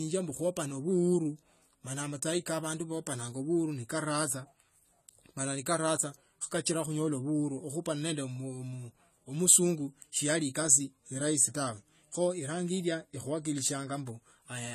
ombu khopana ovhuru mani matsai ka vandu vopananga ovuhuru ni karadaha. mala ni karadha khakachila nikunyola ovuhuru. khupana nende omu musings shiyali ekasi eirahisi tawe. kho irangi ilia ikhukhwali shangai ombu haya